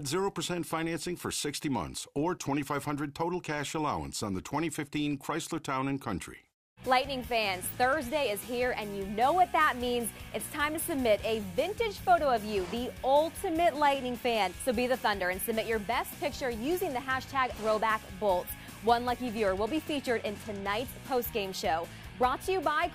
0% financing for 60 months or 2500 total cash allowance on the 2015 Chrysler Town and Country. Lightning fans, Thursday is here and you know what that means. It's time to submit a vintage photo of you, the ultimate Lightning fan. So be the Thunder and submit your best picture using the hashtag throwbackbolts. One lucky viewer will be featured in tonight's post-game show. Brought to you by